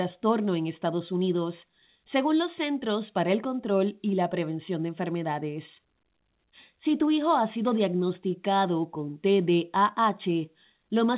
trastorno en Estados Unidos, según los Centros para el Control y la Prevención de Enfermedades. Si tu hijo ha sido diagnosticado con TDAH, lo más